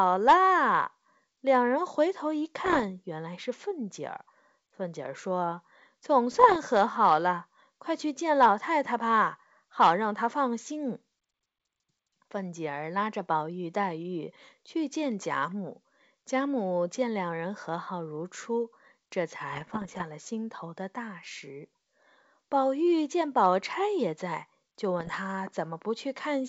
啦！”两人回头一看，原来是凤姐儿。凤姐儿说：“总算和好了，快去见老太太吧，好让她放心。”凤姐儿拉着宝玉、黛玉去见贾母。贾母见两人和好如初，这才放下了心头的大石。宝玉见宝钗也在，就问他怎么不去看